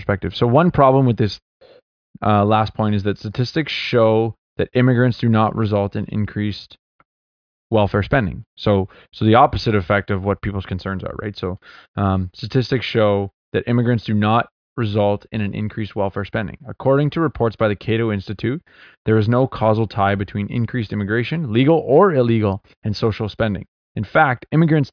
perspective. So one problem with this uh, last point is that statistics show that immigrants do not result in increased welfare spending. So, so the opposite effect of what people's concerns are, right? So, um, statistics show that immigrants do not result in an increased welfare spending. According to reports by the Cato Institute, there is no causal tie between increased immigration, legal or illegal, and social spending. In fact, immigrants